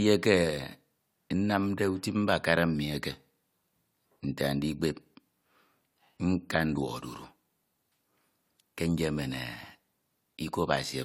edieke nnamde utim mbakara mmi eke nye andikpep, nka nduọk odudu ke nyemen iko Abasi